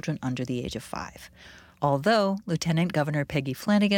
under the age of five. Although Lieutenant Governor Peggy Flanagan